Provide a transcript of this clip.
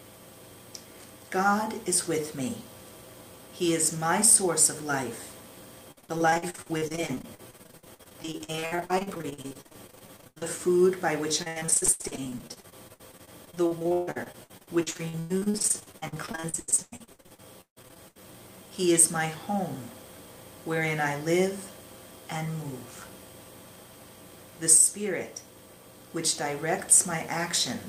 God is with me. He is my source of life, the life within the air I breathe, the food by which I am sustained, the water which renews and cleanses me. He is my home, wherein I live and move. The Spirit, which directs my actions,